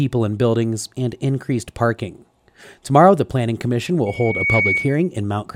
people and buildings, and increased parking. Tomorrow, the Planning Commission will hold a public hearing in Mount